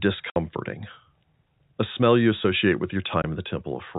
discomforting a smell you associate with your time in the Temple of